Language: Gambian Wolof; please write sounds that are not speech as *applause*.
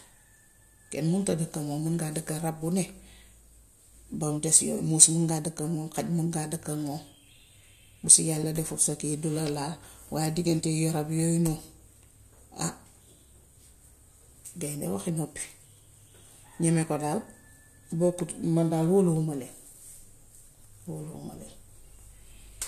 Kenn mënta dëkk ak moom. Mun ngaa dëkk ak rab bu ne bam des yooy. Muus mën ngaa dëkk ak moom, xaj mën ngaa dëkk ak moom. Bu si yàlla deful sa kii du la laal. Waaye diggante rab yooyu moom, *unintelligible* gaynde waxi nopp. Di ne ko daal bokkut, man daal hóolul ma leen, hóoluw ma leen.